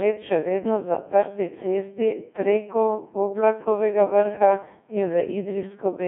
še vedno zaprti cesti preko Oblakovega vrha in v Idrijsko